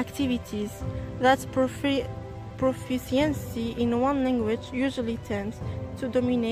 activities that Proficiency in one language usually tends to dominate